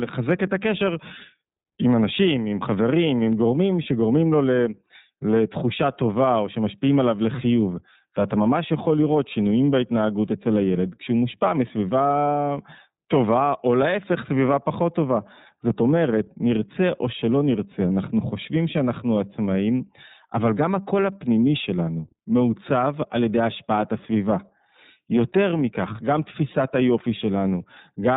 לחזק את הקשר עם אנשים, עם חברים, עם גורמים שגורמים לו לתחושה טובה או שמשפיעים עליו לחיוב. ואתה ממש יכול לראות שינויים בהתנהגות אצל הילד כשהוא מושפע מסביבה טובה או להפך סביבה פחות טובה. זאת אומרת, נרצה או שלא נרצה, אנחנו חושבים שאנחנו עצמאים, אבל גם הקול הפנימי שלנו מעוצב על ידי השפעת הסביבה. יותר מכך, גם תפיסת היופי שלנו, גם